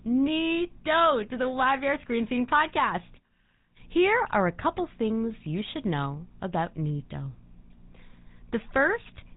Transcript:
Nhi Do to the YVR Screen Scene podcast. Here are a couple things you should know about Nhi Do. The first